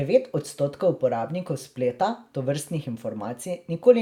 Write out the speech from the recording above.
devet odstotkov uporabnikov spleta tovrstnih informacij nikoli